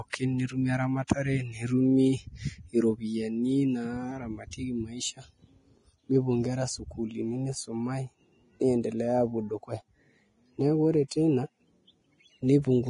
pooki netumi eramatare netumi iropiyiani naaramatieki maisha nepuo nkera sukuulini nisumaai niendelea aapuo dukuya neeku ore teina nipungusai